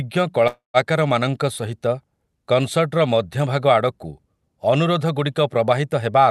ଅଭିଜ୍ଞ କଳାକାରମାନଙ୍କ ସହିତ, କନସର୍ଟର ମଧ୍ୟଭାଗଆଡ଼କୁ, ଅନୁରୋଧଗୁଡ଼ିକ ପ୍ରବାହିତ ହେବା